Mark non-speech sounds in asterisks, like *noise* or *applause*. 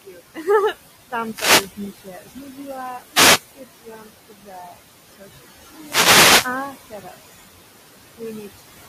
cute. *laughs* Tamta już mi się znudziła, więc stwierdziłam, że coś zmienię. A teraz we need to talk.